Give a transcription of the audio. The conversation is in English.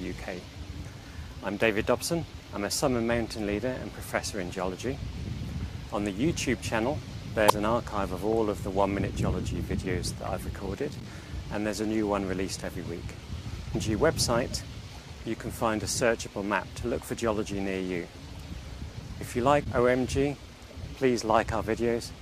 UK. I'm David Dobson, I'm a summer mountain leader and professor in geology. On the YouTube channel, there's an archive of all of the One Minute Geology videos that I've recorded, and there's a new one released every week. OMG website, you can find a searchable map to look for geology near you. If you like OMG, Please like our videos